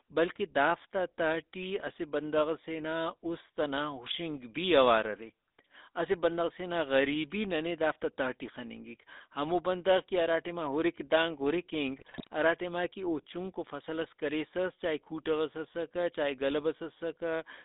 بلکہ دافتا تہٹی اسہ بندغ ئسے نا اُست ئنا ہُشنگ بھی اوار ارے اسہ بندغ سے نا غریبی ننے دافتا تہٹی خننگک ہمو بندغ کہ ہرا ٹائما ہُرک دانگ ہُرک اینگ ہرا ٹائما کہ او چُنکو فصل ئس کریسس چائے کوٹغ ئس اسکہ چائے گلو ئس اسکہ